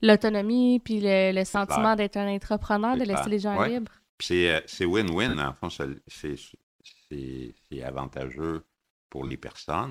l'autonomie puis le, sentiment d'être un entrepreneur, de laisser les gens libres? Euh, c'est win-win, en fond, c'est avantageux pour les personnes,